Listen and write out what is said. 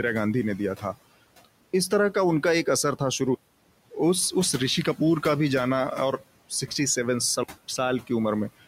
गांधी ने दिया था इस तरह का उनका एक असर था शुरू उस उस ऋषि कपूर का भी जाना और सिक्सटी सेवन सड़सठ साल की उम्र में